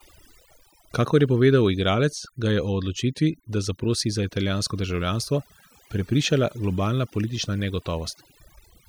Kakor je povedal igralec, ga je o odločitvi, da zaprosi za italijansko državljanstvo, prepričala globalna politična negotovost.